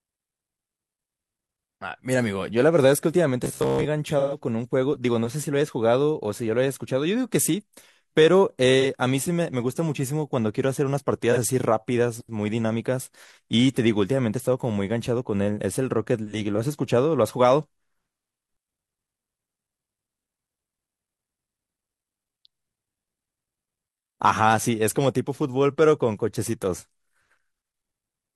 Ah, mira, amigo, yo la verdad es que últimamente he estado muy enganchado con un juego. Digo, no sé si lo hayas jugado o si ya lo hayas escuchado. Yo digo que sí, pero eh, a mí sí me, me gusta muchísimo cuando quiero hacer unas partidas así rápidas, muy dinámicas. Y te digo, últimamente he estado como muy enganchado con él. Es el Rocket League. ¿Lo has escuchado? ¿Lo has jugado? Ajá, sí, es como tipo fútbol, pero con cochecitos.